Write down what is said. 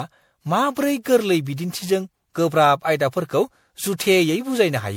माब्रै गोरलै बिदिन्थिजों गोब्राब आयदाफोरखौ जुथेयै बुजायनो